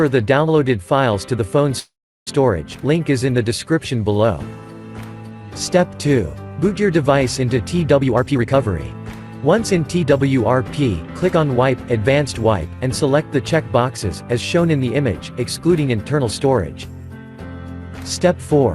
the downloaded files to the phone storage, link is in the description below. Step 2. Boot your device into TWRP recovery. Once in TWRP, click on Wipe, Advanced Wipe, and select the check boxes, as shown in the image, excluding internal storage. Step 4.